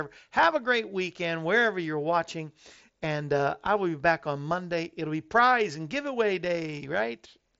Have a great weekend wherever you're watching. And uh, I will be back on Monday. It'll be prize and giveaway day, right?